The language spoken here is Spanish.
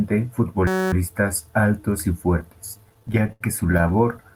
futbolistas altos y fuertes, ya que su labor